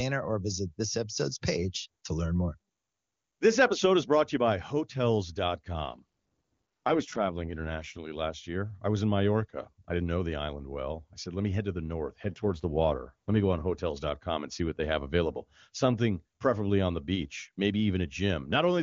banner or visit this episode's page to learn more. This episode is brought to you by Hotels.com. I was traveling internationally last year. I was in Mallorca. I didn't know the island well. I said, let me head to the north, head towards the water. Let me go on hotels.com and see what they have available. Something preferably on the beach, maybe even a gym. Not only